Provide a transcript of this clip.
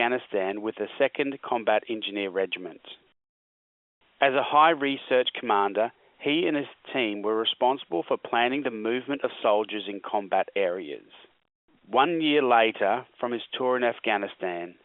Afghanistan with the 2nd Combat Engineer Regiment. As a high risk search commander, he and his team were responsible for planning the movement of soldiers in combat areas. One year later, from his tour in Afghanistan,